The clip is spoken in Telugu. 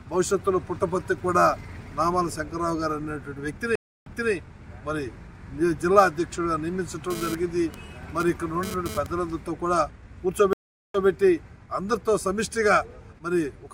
భవిష్యత్తులో పుట్టపత్తి కూడా నామాల శంకరరావు గారు అనేటువంటి వ్యక్తిని మరి జిల్లా అధ్యక్షుడిగా నియమించడం జరిగింది మరి ఇక్కడ ఉన్నటువంటి పెద్దలందరితో కూడా కూర్చోబెట్టి అందరితో సమిష్టిగా మరి ఒక